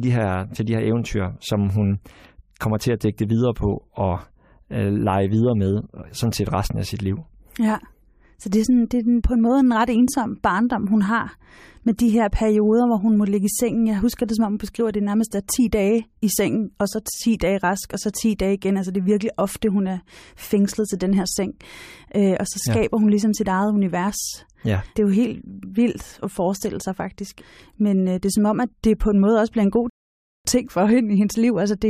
de, her, til de her eventyr, som hun kommer til at dække det videre på og øh, lege videre med, sådan set resten af sit liv. Ja. Så det er, sådan, det er på en måde en ret ensom barndom, hun har med de her perioder, hvor hun må ligge i sengen. Jeg husker det, som om hun beskriver, at det nærmest er 10 dage i sengen, og så 10 dage rask, og så 10 dage igen. Altså det er virkelig ofte, hun er fængslet til den her seng. Øh, og så skaber ja. hun ligesom sit eget univers. Ja. Det er jo helt vildt at forestille sig faktisk. Men øh, det er som om, at det på en måde også bliver en god ting for hende i hendes liv. Altså det,